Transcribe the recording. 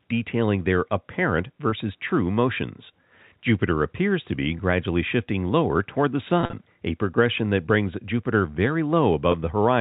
detailing their apparent versus true motions. Jupiter appears to be gradually shifting lower toward the Sun, a progression that brings Jupiter very low above the horizon